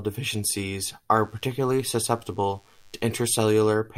deficiencies are particularly susceptible to intracellular